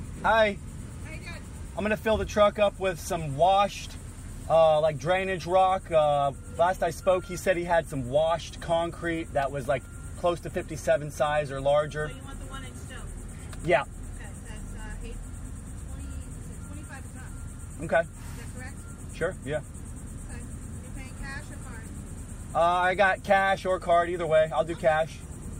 Hi. I'm gonna fill the truck up with some washed, uh, like drainage rock. Uh, last I spoke, he said he had some washed concrete that was like close to 57 size or larger. So you want the one inch stone? Yeah. Okay, that's uh, eight, 20, 25 Okay. Is that correct? Sure, yeah. Uh, I got cash or card, either way. I'll do cash. Not